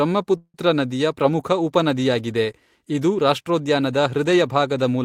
ಬ್ರಹ್ಮಪುತ್ರ ನದಿಯ ಪ್ರಮುಖ ಉಪನದಿಯಾಗಿದೆ, ಇದು ರಾಷ್ಟ್ರೋದ್ಯಾನದ ಹೃದಯಭಾಗದ